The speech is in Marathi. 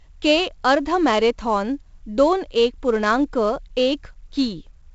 के, अर्धमॅरेथॉन दोन एक पूर्णांक एक कि.